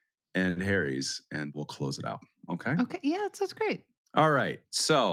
and Harry's, and we'll close it out. Okay. Okay. Yeah, that sounds great. All right. So